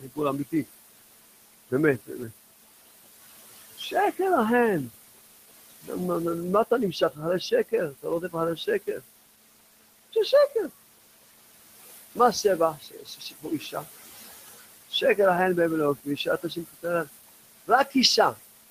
חיבור אמיתי. באמת, באמת. שקר ההן. מה אתה נמשך? אחרי שקר? אתה לא רודף אחרי שקר. זה שקר. מה שבע ששיבחו אישה? שקר ההן בהבל יופי, אישה אתה את התלל. רק אישה,